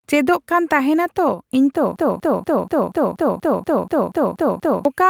ᱪᱮᱫᱮᱜ ᱠᱟᱱ ᱛᱟᱦᱮᱱᱟ ᱛᱚ ᱤᱧᱛᱚ